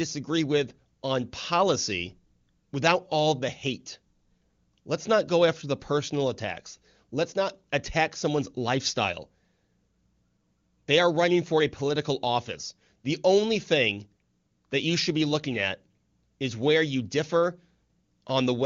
disagree with on policy without all the hate. Let's not go after the personal attacks. Let's not attack someone's lifestyle. They are running for a political office. The only thing that you should be looking at is where you differ on the